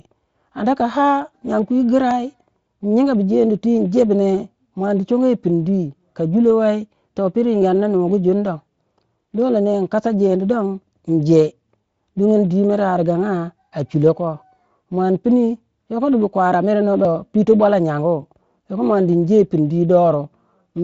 anda ar ka nyangu kwi girai in nyinga bu jendi twi in jebe bu ner muon du chongu yi pin dwi, ka juloh wei toh pere inyanna nugu jun don tagi in nkasa jendi don in je dinyin dwi mere a riganga a chulo koh. Muon pinui. Yoko dubu kwara mere noh ba pito bwalau nyangu yo ko muon din in je in pinu dwi doh ru?